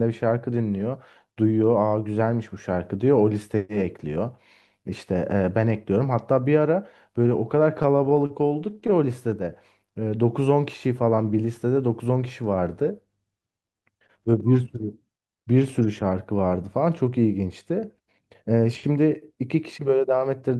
bir şarkı dinliyor. Duyuyor, aa güzelmiş bu şarkı diyor. O listeye ekliyor. İşte e, ben ekliyorum. Hatta bir ara böyle o kadar kalabalık olduk ki o listede. E, 9-10 kişi falan bir listede 9-10 kişi vardı. Ve bir sürü bir sürü şarkı vardı falan. Çok ilginçti. Ee, şimdi iki kişi böyle devam ettirdiğimiz